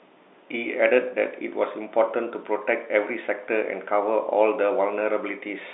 he added that IT was important to protect every sector and cover all the vulnerabilities